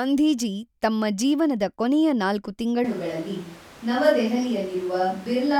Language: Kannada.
ಗಾಂಧೀಜಿ ತಮ್ಮ ಜೀವನದ ಕೊನೆಯ ನಾಲ್ಕು ತಿಂಗಳುಗಳಲ್ಲಿ ನವದೆಹಲಿಯಲ್ಲಿರುವ ಬಿರ್ಲಾರ